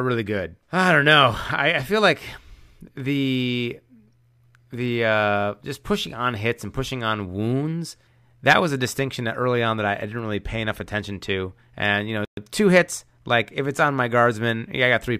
really good. I don't know. I, I feel like the the uh, just pushing on hits and pushing on wounds. That was a distinction that early on that I, didn't really pay enough attention to. And you know, two hits, like if it's on my guardsman, yeah, I got three